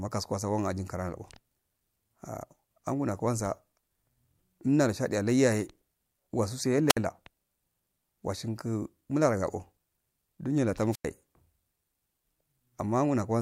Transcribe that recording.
kasuwa so ani karado ah angol nakarma sa kun ndali shadeye lai ya eh wasusuwe yo ne la washiki mula roga ko ndo nyile asurongi eeh amma angol nakurma